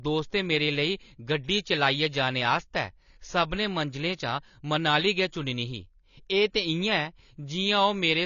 दोस्तें मेरे लेई गड्डी चलाइयै जाने आस्तै सभनें मंजलें चा मनाली गै चुननी ही? एह् ते इʼयां ऐ जिʼयां ओह् मेरा